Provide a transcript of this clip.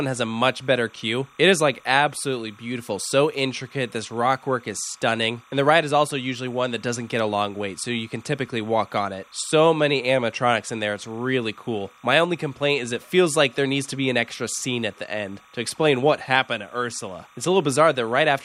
has a much better queue. It is like absolutely beautiful, so intricate. This rock work is stunning. And the ride is also usually one that doesn't get a long wait, so you can typically walk on it. So many animatronics in there, it's really cool. My only complaint is it feels like there needs to be an extra scene at the end to explain what happened to Ursula. It's a little bizarre that right after